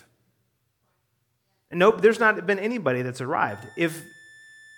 Nope, there's not been anybody that's arrived. If